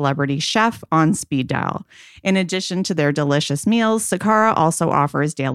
celebrity chef on speed dial. In addition to their delicious meals, Sakara also offers daily